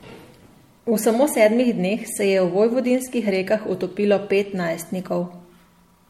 V samo sedmih dneh se je v vojvodinskih rekah utopilo pet najstnikov.